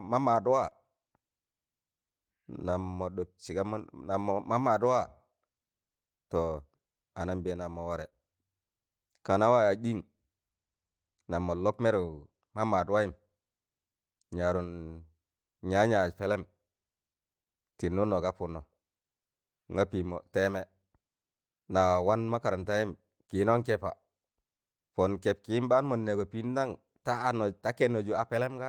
ma maadwaa nam mọ ɗọp sịga mọ ɗọp ma maadwaa to anambịịna mọ warẹ kanawa yaaz ɗịn nam mọn lọk mẹrụ ma maadwaịm nyadụnn nyaan yaaz pẹlẹm tịnụnọ ga pụnọ ngaa pịịmọ tẹmẹ nawan makarantem kịịnọn kẹpa pọn kẹpkịịm ɓaan mọn nẹẹgọ pịịdam ta anọyị ta kẹnọjụ a pẹlẹm